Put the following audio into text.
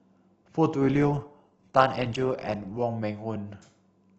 Foo Tui Liew Tan Eng Joo and Wong Meng Voon